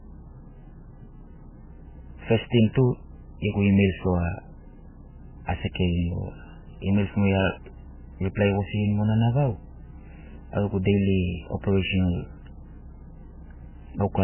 fest tin tu gegu imeils logo asekerini logo, imeils mogeri a replai gosirini vau au gegu deili opereisin gaukarari